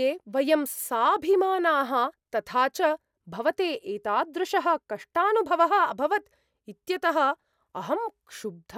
वयं साभिमानाः, तथा च भवते एतादृशः कष्टानुभवः अभवत् इत्यतः अहं क्षुब्धः